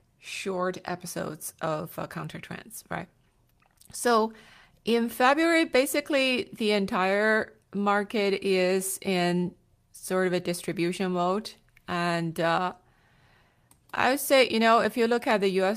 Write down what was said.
short episodes of uh, Counter Trends, right? So in February, basically the entire market is in sort of a distribution mode. And uh, I would say, you know, if you look at the US